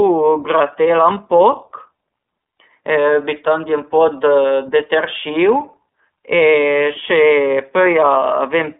gratela ën poch bütandie ën poch dë detersìu e se pöi a ven